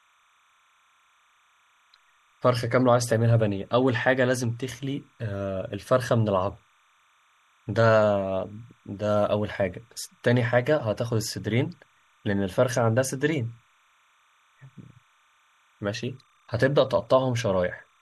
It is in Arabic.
فرخة كاملة عايز تعملها بانيه أول حاجة لازم تخلي آه، الفرخة من العظم ده ده أول حاجة تاني حاجة هتاخد الصدرين لأن الفرخة عندها صدرين ماشي هتبدأ تقطعهم شرايح